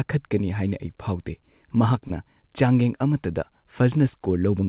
ꯀꯥꯈꯠꯀꯅꯤ ꯍꯥꯏꯅ ꯑꯩ ꯐꯥꯎꯗꯦ꯫ ꯃꯍꯥꯛꯅ ꯆꯥꯡꯌꯦꯡ ꯑꯃꯠꯇꯗ ꯐꯖꯅ ꯁ꯭ꯀꯣꯔ ꯂꯧꯕ